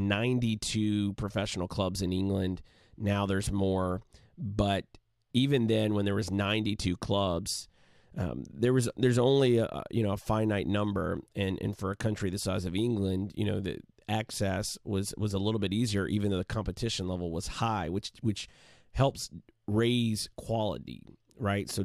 92 professional clubs in England. Now there's more, but even then, when there was 92 clubs, um, there was there's only a, you know a finite number, and and for a country the size of England, you know the access was was a little bit easier, even though the competition level was high, which which helps raise quality right? So